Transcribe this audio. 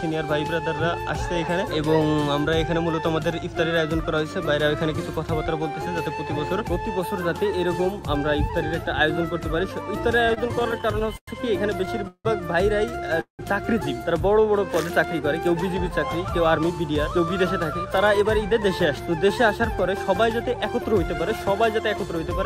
senior ভাই ব্রাদাররা আসছে এখানে এবং আমরা এখানে মূলত আমাদের ইফতারির আয়োজন করা হয়েছে বাইরে এখানে কিছু কথাবার্তা বলতেছে যাতে প্রতি বছর প্রতি বছর যাতে এরকম আমরা ইফতারির একটা আয়োজন করতে পারি ইফতারের আয়োজন করার কারণ হচ্ছে কি এখানে বেশিরভাগ ভাইরাই চাকরিজীবী তারা বড় বড় পদে চাকরি করে কেউ বিজিবির চাকরি কেউ আর্মি বিডিআর কেউ বিদেশে থাকে তারা এবার ঈদে দেশে আসে তো দেশে আসার পরে সবাই যাতে একত্র হইতে পারে সবাই যাতে একত্র হইতে পারে